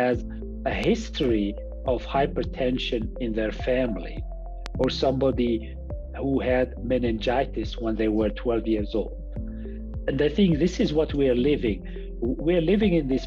has a history of hypertension in their family or somebody who had meningitis when they were 12 years old. And I think this is what we are living. We're living in this